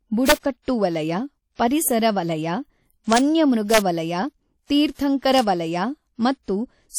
ಬುಡಕಟ್ಟು ವಲಯ, ಪರಿಸರ ವಲಯ, ವನ್ಯಮೃಗ ವಲಯ, ತೀರ್ಥಂಕರ ವಲಯ ಮತ್ತು